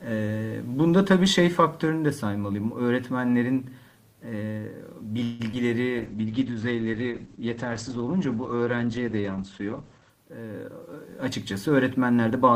Ee, bunda tabii şey faktörünü de saymalıyım. Öğretmenlerin e, bilgileri, bilgi düzeyleri yetersiz olunca bu öğrenciye de yansıyor. Ee, açıkçası öğretmenler de